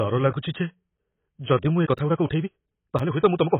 ଡର ଲାଗୁଚି ଯେ ଯଦି ମୁଁ ଏ କଥାଗୁଡ଼ାକ ଉଠେଇବି, ତା'ହେଲେ ହୁଏତ ମୁଁ ତମକୁ